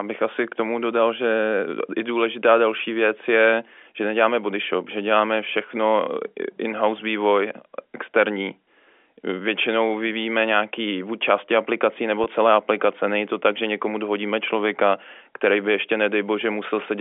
bych asi k tomu dodal, že i důležitá další věc je, že neděláme body shop, že děláme všechno in-house vývoj, externí, Většinou vyvíjíme nějaký buď části aplikací nebo celé aplikace. Není to tak, že někomu dohodíme člověka, který by ještě, nedej bože, musel sedět